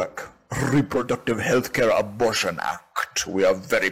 work. Reproductive Healthcare Abortion Act. We are very